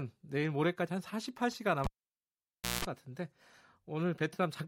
내일 모레까지 한 48시간 아마 같은데 오늘 베트남